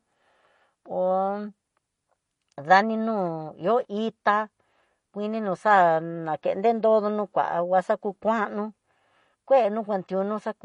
hon dani no ihó itá ino xa nakendedo ndondono kiangua ha xa ku kuano kueno kuandiono xa kú